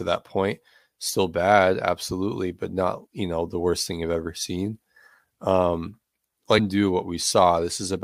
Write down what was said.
that point still bad absolutely but not you know the worst thing you've ever seen um, like undo what we saw. This is